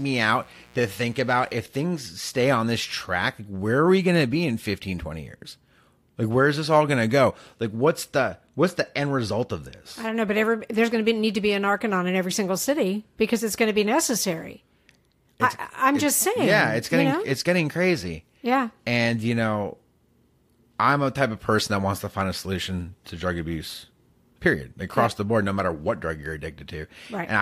me out to think about if things stay on this track where are we going to be in 15 20 years like where is this all going to go like what's the what's the end result of this i don't know but every, there's going to be need to be a Narconon in every single city because it's going to be necessary I, am just saying yeah it's getting you know? it's getting crazy yeah and you know i'm a type of person that wants to find a solution to drug abuse period, across yeah. the board, no matter what drug you're addicted to. Right. And